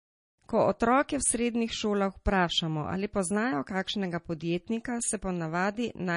Ko otroke v srednjih šolah vprašamo, ali poznajo kakšnega podjetnika, se po navadi